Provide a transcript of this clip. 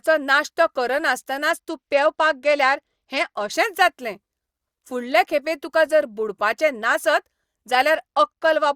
नाश्तो करनासतनाच तूं पेंवपाक गेल्यार हें अशेंच जातलें. फुडले खेपे तुका जर बुडपाचें नासत जाल्यार अक्कल